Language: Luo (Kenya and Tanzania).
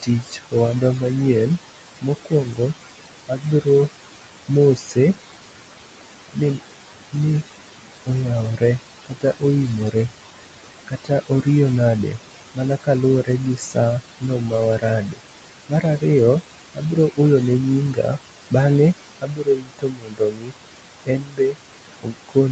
jatich wadwa manyien, mokwongo abro mose ni oyawre kata oimore kata oriyo nade mana kaluwore gi sano ma warade. Mar ariyo abro hulone nyinga bang'e abro rito mondo omi en be okona